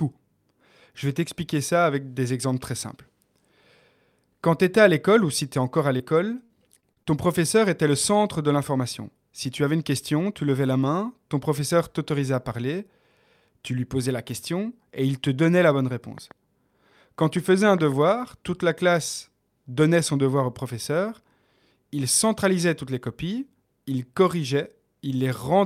Je vais t'expliquer ça avec des exemples très simples. Quand tu étais à l'école ou si tu es encore à l'école, ton professeur était le centre de l'information. Si tu avais une question, tu levais la main, ton professeur t'autorisait à parler, tu lui posais la question et il te donnait la bonne réponse. Quand tu faisais un devoir, toute la classe donnait son devoir au professeur, il centralisait toutes les copies, il corrigeait, il les rendait